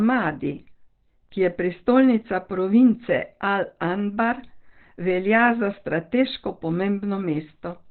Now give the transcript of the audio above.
Ramadi, ki je prestolnica province al Anbar, velja za strateško pomembno mesto.